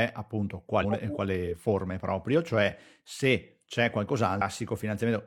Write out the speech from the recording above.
appunto quali e quale forme proprio, cioè se c'è qualcos'altro classico finanziamento